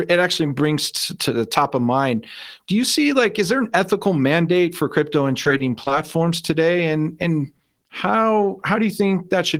actually brings t- to the top of mind. Do you see, like, is there an ethical mandate for crypto and trading platforms today? And, and how, how do you think that should